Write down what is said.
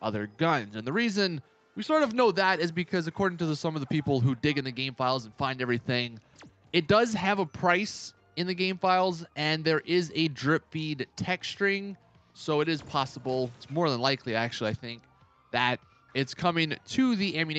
other guns. And the reason we sort of know that is because according to the, some of the people who dig in the game files and find everything, it does have a price in the game files, and there is a drip feed texturing, so it is possible, it's more than likely actually, I think, that it's coming to the